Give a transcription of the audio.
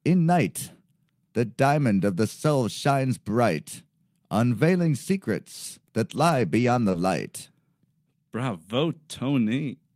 In night, the diamond of the soul shines bright, unveiling secrets that lie beyond the light. Bravo, Tony.